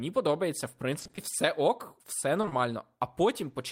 подобається, в принципі, все ок, все нормально. А потім